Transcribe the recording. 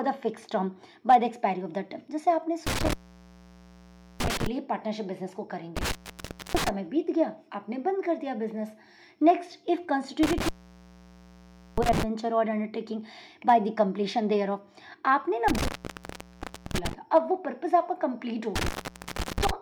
the fix term by the expiry of the term जैसे आपने लिए पार्टनरशिप बिजनेस को करेंगे समय बीत गया आपने बंद कर दिया business next if constituted adventure और undertaking by the completion thereof आपने ना था अब वो पर्पज आपका कंप्लीट हो